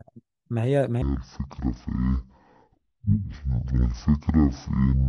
ما هي ما هي الفكرة في ايه الفكرة في ايه ان